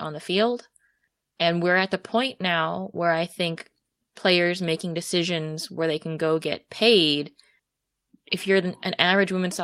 on the field. And we're at the point now where I think players making decisions where they can go get paid if you're an average women's